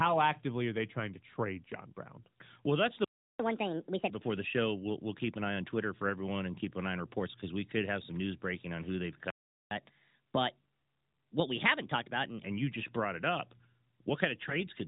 how actively are they trying to trade John Brown? Well, that's the one thing we said before the show. We'll, we'll keep an eye on Twitter for everyone and keep an eye on reports because we could have some news breaking on who they've cut. But what we haven't talked about, and, and you just brought it up, what kind of trades could